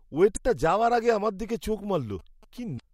ওয়েটারটা যাওয়ার আগে আমার দিকে চোখ মারল। কি